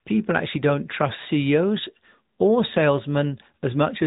people actually don't trust CEOs or salesmen as much